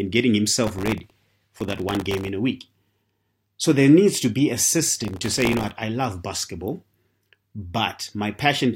and getting himself ready for that one game in a week. So there needs to be a system to say, you know what, I love basketball, but my passion